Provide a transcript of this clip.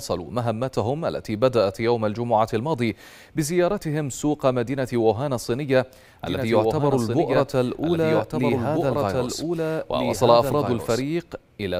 واصلوا مهمتهم التي بدأت يوم الجمعة الماضي بزيارتهم سوق مدينة ووهان الصينية الذي يعتبر البؤرة الأولى لهذا الفيروس ووصل أفراد الفريق إلى